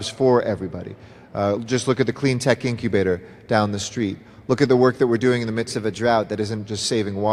for everybody. Uh, just look at the clean tech incubator down the street. Look at the work that we're doing in the midst of a drought that isn't just saving water